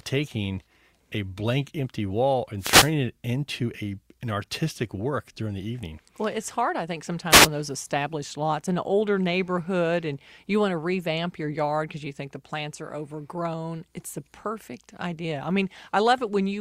taking a blank, empty wall and turning it into a and artistic work during the evening. Well, it's hard, I think, sometimes on those established lots in an older neighborhood, and you want to revamp your yard because you think the plants are overgrown. It's the perfect idea. I mean, I love it when you